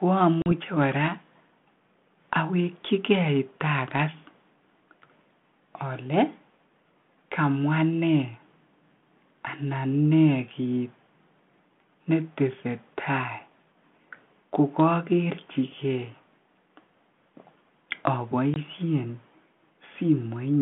omuche koraa owekchigee tagaas ole kamwa nee anan nee kiit netesetai kogogerchigee oboishen simoit